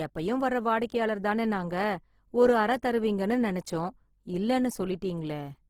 எப்பயும் வர்ற வாடிக்கையாளர் தான நாங்க, ஒரு அற தருவீங்கன்னு நெனச்சோம், இல்லெனு சொல்லிட்டீங்களே.